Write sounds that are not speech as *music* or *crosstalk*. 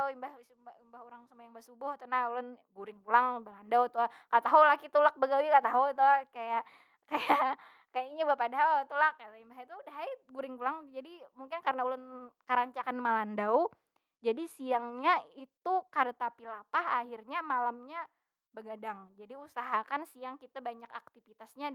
imbah *hesitation* imbah urang basambahyang subuh tu nah ulun guring pulang malandau tu ah. Katahu laki tulak bagawi, katahu itu ai. *laughs* Kaya, kaya *laughs* kaya inya bepada ulun tulak, imbah itu udah ai guring pulang. Jadi mungkin karena ulun karancakan malandau, jadi siangnya itu kada tapi lapah akhirnya malamnya bagadang. Jadi usahakan siang kita banyak aktipitasnya dan